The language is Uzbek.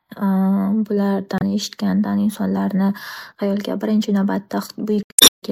Bulardan sozini eshitgandan insonlarni hayoliga birinchi navbatda buyuk